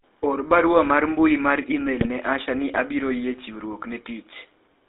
or barua mar mbui mar email ne Asha ni abiro yie chiwruok ne tich